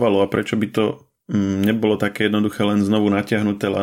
a prečo by to Mm, nebolo také jednoduché len znovu natiahnuť tie